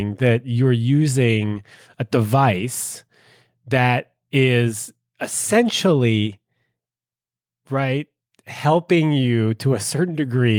that you're using a device that is essentially, right, helping you to a certain degree